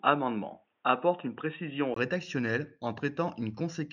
sous-amendement apporte une précision rédactionnelle en traitant une conséquence